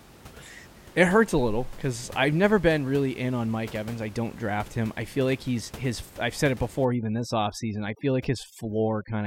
it hurts a little because I've never been really in on Mike Evans. I don't draft him. I feel like he's his. I've said it before, even this offseason. I feel like his floor kind